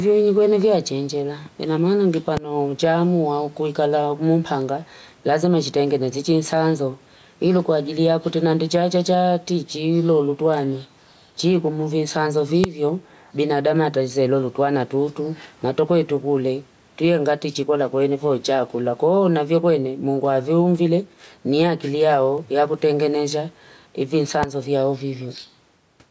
Ivonu vyachenjela inamaana ngipanou njaamua kuikala muhanga lazima chitengeneze chinsanzo ilokwa ajili ya kutindani chachaa tichii ulolutwane chikumvi iswanza vivo binadamu atanze lulu twana tutu natokwetu kule tuyengati chikola kwenu vo chakula koona vyo kwene mungwa viunvile niyakili yao yakutngenesha ivisanzo vya uvivu.